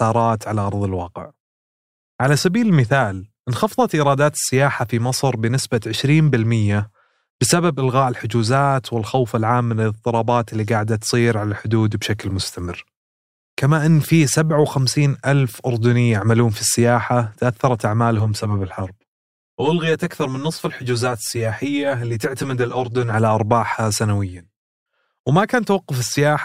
الخسارات على أرض الواقع على سبيل المثال انخفضت إيرادات السياحة في مصر بنسبة 20% بسبب إلغاء الحجوزات والخوف العام من الاضطرابات اللي قاعدة تصير على الحدود بشكل مستمر كما أن في 57 ألف أردني يعملون في السياحة تأثرت أعمالهم بسبب الحرب وألغيت أكثر من نصف الحجوزات السياحية اللي تعتمد الأردن على أرباحها سنويا وما كان توقف السياحة